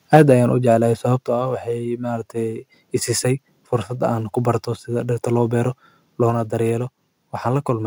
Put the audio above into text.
aday u jeclaa isagoo sababtoo ah waxeeyimaartey isysay fursad aan ku barto sida dhirta loo beeray loona daryeelo waxaan la kulmay